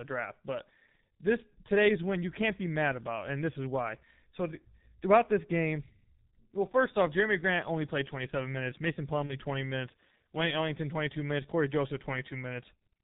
the draft. But this today's win you can't be mad about, and this is why. So th- throughout this game, well, first off, Jerami Grant only played 27 minutes, Mason Plumlee 20 minutes, Wayne Ellington 22 minutes, Cory Joseph 22 minutes.